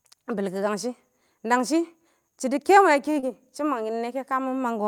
iɪng birkikangshi nangsh shidɔ kemwe a kɛki shɪn mang yiɪnɪ nɛ kamɪ mang kɪɪn